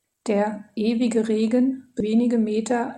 Der "Ewige Regen" wenige Meter